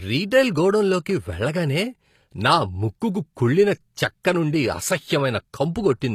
Retail గోడౌన్లోకి వెళ్లగానే, నా ముక్కుకు కుళ్ళిన చెక్క నుండి అసహ్యమైన కంపు కొట్టింది.